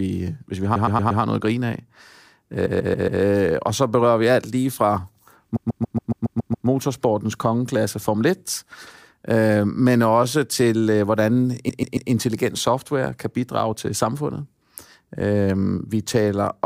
vi, hvis vi har noget at grine af. Øh, og så berører vi alt lige fra motorsportens kongeklasse Formel 1, øh, men også til, øh, hvordan intelligent software kan bidrage til samfundet. Øh, vi taler